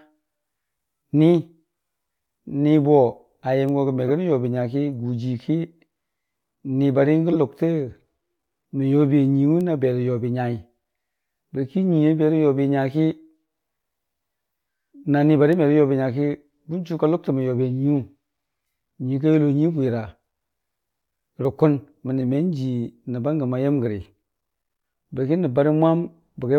ni, nibo ayəm gəme gənə yobi nyaki gʊjiiki n'nibari gə ləb tə yobiya nyuiiyu nyuiinabe rə yobi nyai bərkə nyuii abe rə yobinyaki na nibari merə yobi nyaki bən chuka ləbtə mən yobi a nyuiiyen, nyuiika yulo nyuii bʊsira rə kʊn məni menjii nəbbbəngəm ayəm gəri bəkə nəbbə barəm mwam bəgai